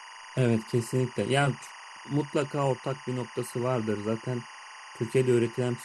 Evet kesinlikle. Ya ç- mutlaka ortak bir noktası vardır. Zaten Türkiye'de öğretilen